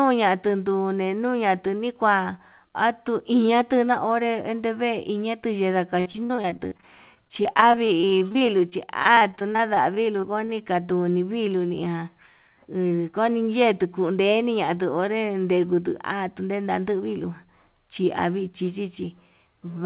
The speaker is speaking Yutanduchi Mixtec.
tenduu nenuña tunikua atuu iñatuu naonré enteve iñatu venrá kachiñunatu chi vii hi viluu chi atuu nada viluu, koni katoni viluniauu koni yetuu tuvilua, atuu onre ndekutu hatunenandu viluu chi avi chichi chí